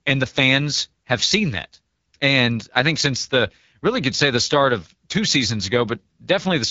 and the fans have seen that. And I think since the really could say the start of two seasons ago, but definitely the